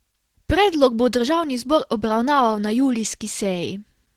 Predlog bo državni zbor obravnaval na julijski seji.